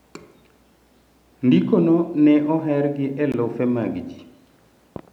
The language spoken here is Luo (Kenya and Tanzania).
ndiko no ne oher gi elufe mag ji